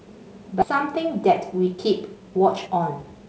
but something that we keep watch on